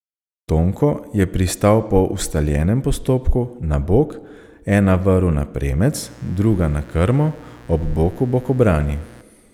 Tonko je pristal po ustaljenem postopku, na bok, ena vrv na premec, druga na krmo, ob boku bokobrani.